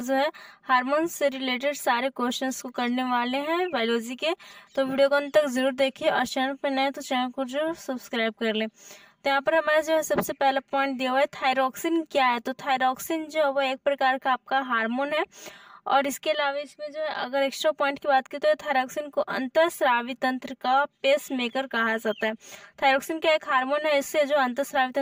जो है हारमोन से रिलेटेड सारे क्वेश्चंस को करने वाले हैं बायोलॉजी के तो वीडियो को अंत तक ज़रूर देखिए और चैनल पर नए तो चैनल को जरूर सब्सक्राइब कर लें तो यहाँ पर हमारा जो है सबसे पहला पॉइंट दिया हुआ है थायरोक्सिन क्या है तो थायरोक्सिन जो है वो एक प्रकार का आपका हारमोन है और इसके अलावा इसमें जो है अगर एक्स्ट्रा पॉइंट की बात करें तो थायरॉक्सिन को अंतस्रावी तंत्र का पेस मेकर कहा जाता है थायरॉक्सिन का एक हार्मोन है इससे जो अंतस्रावी